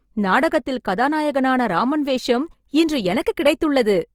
நாடகத்தில் கதாநாயகனான ராமன் வேஷம் இன்று எனக்கு கிடைத்துள்ளது